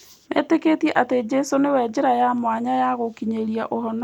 Metĩkĩtie atĩ Jesũ nĩwe njĩra ya mwanya ya gũkinyĩria